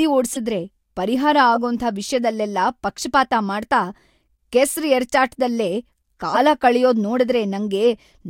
ಓಡ್ಸಿದ್ರೇ ಪರಿಹಾರ ಆಗೋಂಥ ವಿಷ್ಯದಲ್ಲೆಲ್ಲ ಪಕ್ಷಪಾತ ಮಾಡ್ತಾ ಕೆಸ್ರ್‌ ಎರ್ಚಾಟ್ದಲ್ಲೇ ಕಾಲಕಳ್ಯೋದ್‌ ನೋಡುದ್ರೆ ‌ನಂಗ್